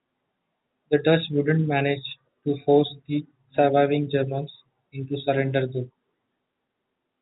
The Dutch wouldn't manage to force the surviving Germans into surrender though.